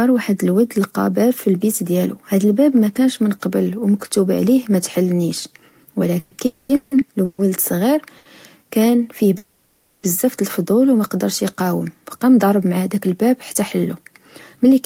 واحد الولد لقى باب في البيت ديالو، هاد الباب مكانش من قبل ومكتوبة عليه متحلنيش، ولكن الولد صغير كان فيه بزاف الفضول ومقدرش يقاوم، بقا مضارب مع هداك الباب حتى حلو، ملي